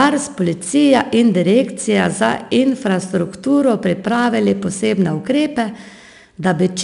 Dars, policija in direkcija za infrastrukturo pripravili posebne ukrepe, da bi